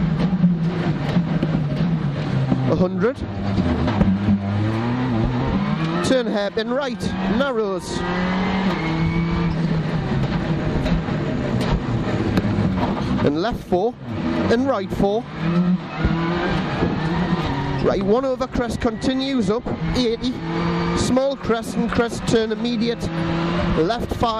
A hundred. Turn hairpin right, narrows. And left four, and right four. Right, one over crest continues up, 80. Small crest and crest turn immediate. Left five,